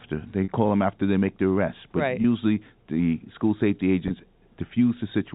after. They call them after they make the arrest. But right. usually the school safety agents defuse the